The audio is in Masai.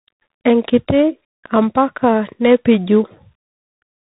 enkiti ampaka nepiju.